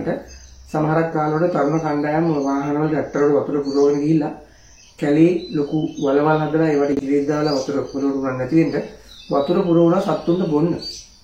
කාලෙට. සමහරක් කාලවලට තරුණ කණ්ඩායම් වාහනවල රැක්ටරවල වතුර පුරවගෙන ගිහිල්ලා කැලේ ලොකු වලවල් හදලා ඒවට ඉදිරියට දාලා වතුර පුරවන්න නැති වෙන්න වතුර පුරවලා සත්තුන්ට බොන්න.